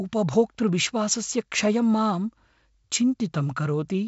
उपभोक्तृविश्वासस्य क्षयं मां चिन्तितं करोति।